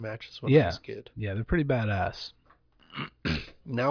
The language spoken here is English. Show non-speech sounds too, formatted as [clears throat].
matches when yeah. I was a kid. Yeah, they're pretty badass. [clears throat] now